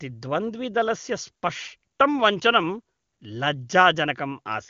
प्रतिद्वन्द्विदलस्य स्पष्टं वञ्चनं लज्जाजनकम् आसीत्।